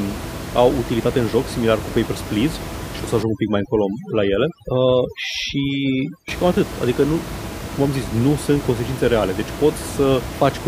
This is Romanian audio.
au utilitate în joc, similar cu Papers, Please, și o să ajung un pic mai încolo la ele. Uh, și, și cam atât. Adică nu, cum am zis, nu sunt consecințe reale. Deci poți să faci cum